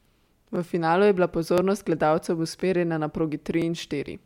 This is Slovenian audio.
V finalu je bila pozornost gledalcev usmerjena na progi tri in štiri.